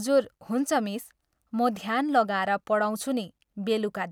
हजुर हुन्छ मिस, म ध्यान लगाएर पढाउँछु नि, बेलुकादेखि।